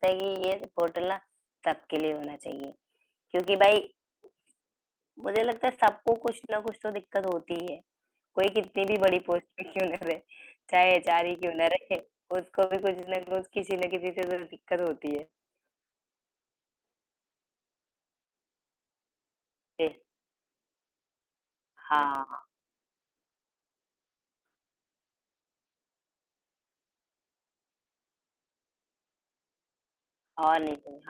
है कि ये पोर्टल ना सबके लिए होना चाहिए क्योंकि भाई मुझे लगता है सबको कुछ ना कुछ तो दिक्कत होती ही है कोई कितनी भी बड़ी पोस्ट पे क्यों ना रहे चाहे एचआर ही क्यों ना रहे उसको भी कुछ ना कुछ किसी ना किसी से तो दिक्कत होती है ए, हाँ और नहीं तो